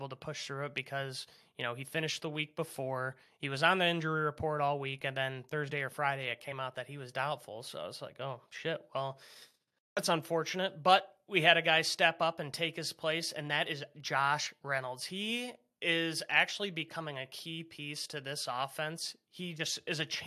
able to push through it because, you know, he finished the week before. He was on the injury report all week. And then Thursday or Friday, it came out that he was doubtful. So I was like, oh, shit. Well, that's unfortunate. But we had a guy step up and take his place, and that is Josh Reynolds. He is actually becoming a key piece to this offense. He just is a